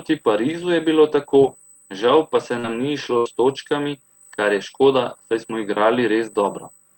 proti Parizu je bilo tako, žal pa se nam ni izšlo s točkami, kar je škoda, saj smo igrali res dobro.